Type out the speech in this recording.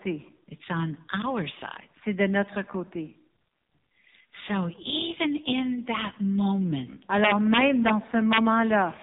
It's on our side. C'est de notre côté. So even in that moment. Alors même dans ce moment-là.